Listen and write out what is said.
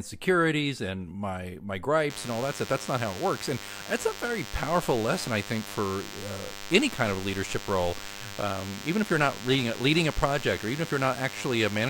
insecurities and my my gripes and all that stuff. That's not how it works. And that's a very powerful lesson, I think, for uh, any kind of leadership role. Um, even if you're not leading a, leading a project, or even if you're not actually a manager